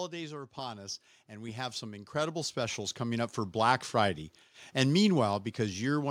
holidays are upon us, and we have some incredible specials coming up for Black Friday. And meanwhile, because you're one